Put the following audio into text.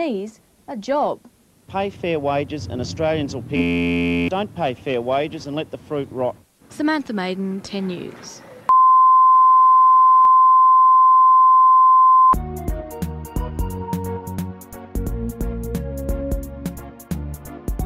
a job. Pay fair wages, and Australians will pick Don't pay fair wages and let the fruit rot. Samantha Maiden, 10 News.